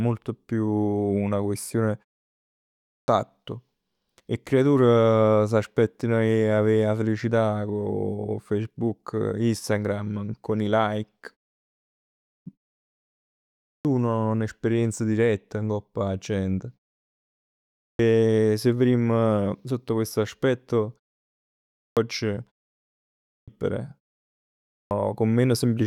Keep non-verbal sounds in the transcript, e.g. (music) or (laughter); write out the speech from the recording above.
molto più (hesitation) una questione contatto. 'E creatur si aspettan 'e avè 'a felicità cu Facebook, Instagram, con i like. chiù n'esperienza diretta ngopp 'a gent. che si verimm sott a questo aspetto, 'e oggi sono libere vivono con meno